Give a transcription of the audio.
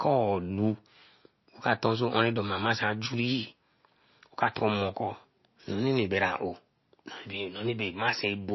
aka enu ra tonsoo masan juree oka tonmo kor nnoniri bera oou nonini masen abo